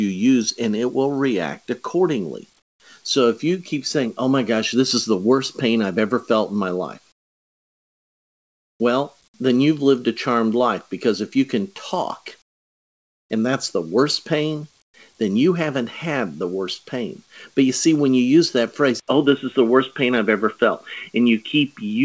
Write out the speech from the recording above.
you use and it will react accordingly. So if you keep saying, oh my gosh, this is the worst pain I've ever felt in my life, well, then you've lived a charmed life because if you can talk, and that's the worst pain, then you haven't had the worst pain. But you see, when you use that phrase, oh, this is the worst pain I've ever felt, and you keep using